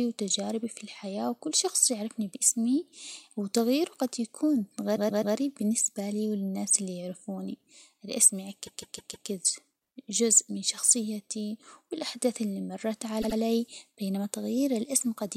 وتجاربي في الحياة، وكل شخص يعرفني باسمي، والتغيير قد يكون غريب بالنسبة لي وللناس اللي يعرفوني، إسمي أكيد جزء من شخصيتي و الأحداث اللي مرّت علي، بينما تغيير الإسم قد